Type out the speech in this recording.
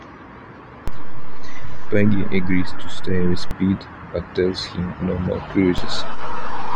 Peggy agrees to stay with Pete but tells him no more cruises.